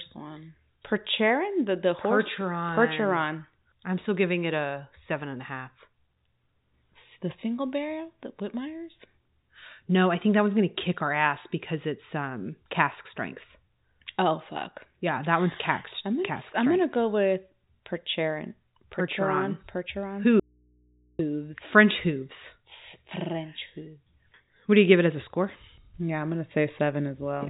one. Percheron, the the horse. Percheron. Percheron. I'm still giving it a seven and a half. The single barrel, the Whitmeyers. No, I think that one's gonna kick our ass because it's um cask strength. Oh fuck. Yeah, that one's cask. I'm gonna, cask I'm gonna go with Percheron. Percheron. Percheron. Hooves. Hooves. French hooves. French hooves. What do you give it as a score? Yeah, I'm going to say seven as well.